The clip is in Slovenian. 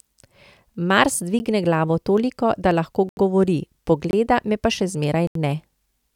Mars dvigne glavo toliko, da lahko govori, pogleda me pa še zmeraj ne.